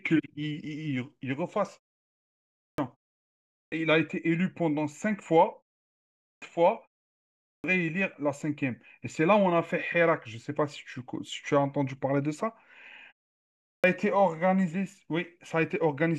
qu'il il, il- il refasse ces élections. il a été élu pendant cinq fois, fois, réélire la cinquième. Et c'est là où on a fait Hirak. Je ne sais pas si tu, co- si tu as entendu parler de ça. a été organisé, oui, ça a été organisé